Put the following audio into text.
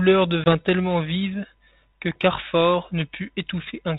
douleur devint tellement vive que Carfor ne put étouffer un